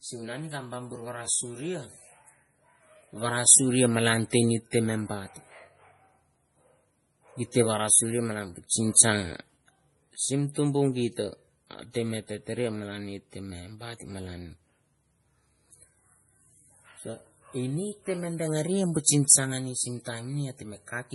sunan e kap ba bur varasuria varasuria malan malan te tete mi bat. it te varasuria malan bu tsintsang sim tumbu geit a te me te taria malan ni te te me bat malan ini it te me dengaria bu tsintsang sim bu taim ni ate me